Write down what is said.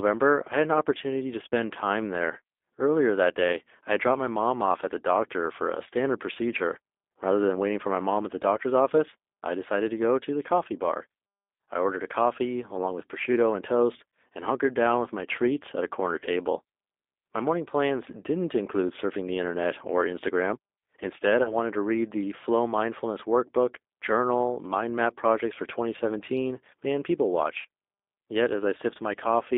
November, I had an opportunity to spend time there. Earlier that day, I had dropped my mom off at the doctor for a standard procedure. Rather than waiting for my mom at the doctor's office, I decided to go to the coffee bar. I ordered a coffee along with prosciutto and toast and hunkered down with my treats at a corner table. My morning plans didn't include surfing the internet or Instagram. Instead, wanted to read the Flow Mindfulness Workbook journal, mind map projects for 2017, and people watch. Yet, as I sipped my coffee